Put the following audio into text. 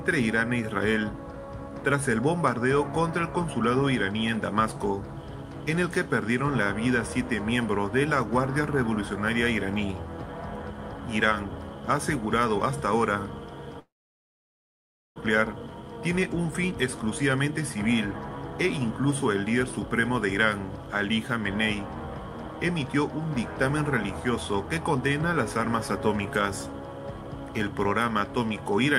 entre Irán e Israel tras el bombardeo contra el consulado iraní en Damasco, en el que perdieron la vida siete miembros de la Guardia Revolucionaria iraní. Irán ha asegurado hasta ahora nuclear tiene un fin exclusivamente civil e incluso el líder supremo de Irán, Ali Khamenei, emitió un dictamen religioso que condena las armas atómicas. El programa atómico